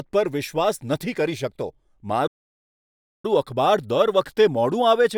પર વિશ્વાસ નથી કરી શકતો! મારું અખબાર દર વખતે મોડું આવે